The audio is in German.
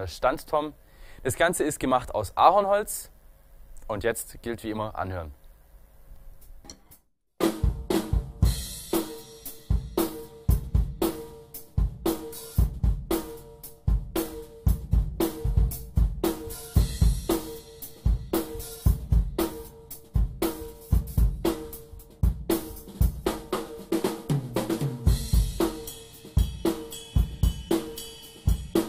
Standtom. Das Ganze ist gemacht aus Ahornholz. Und jetzt gilt wie immer anhören.